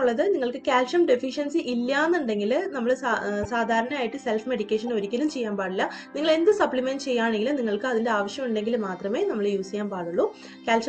നിങ്ങൾക്ക് calcium deficiency ഇല്ല എന്നുണ്ടെങ്കിൽ നമ്മൾ സാധാരണയായിട്ട് സെൽഫ് മെഡിക്കേഷൻ ഒരിക്കലും ചെയ്യാൻ പാടില്ല നിങ്ങൾ എന്ത് സപ്ലിമെൻറ്റ് ചെയ്യുകയാണെങ്കിലും നിങ്ങൾക്ക് അതിൻ്റെ ആവശ്യം ഉണ്ടെങ്കിൽ മാത്രമേ നമ്മൾ യൂസ് ചെയ്യാൻ പാടുള്ളൂ കാൽഷ്യം